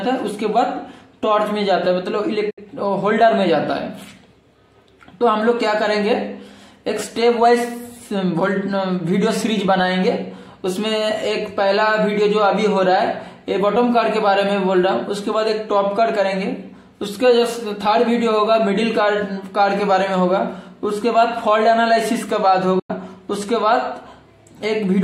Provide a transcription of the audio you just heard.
आता है उसके बाद टॉर्च में जाता है मतलब होल्डर में जाता है तो हम लोग क्या करेंगे एक स्टेप वाइज वीडियो सीरीज बनाएंगे उसमें एक पहला वीडियो जो अभी हो रहा है ये बॉटम कार्ड के बारे में बोल रहा हूँ उसके बाद एक टॉप कार्ड करेंगे उसके जो थर्ड वीडियो होगा मिडिल कार्ड कार्ड के बारे में होगा उसके बाद फॉल्ट एनालिसिस का बाद होगा उसके बाद एक वीडियो